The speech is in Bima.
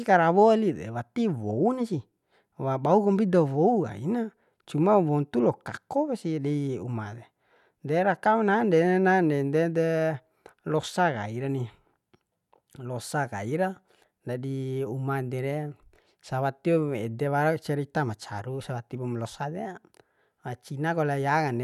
karawo wali de wati woun sih wabau kombi da wou kaina cuma wontu lo kako sih dei uma de de rakam nandenande nde de losa kai rani losa kaira ndadi uma dere sawatiw ede warak cerita ma caru sawati pum losa de cinak la ya kani